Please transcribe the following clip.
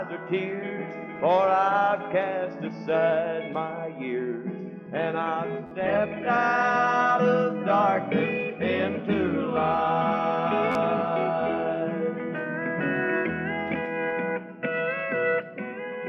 or tears, for I've cast aside my years, and I've stepped out of darkness into light.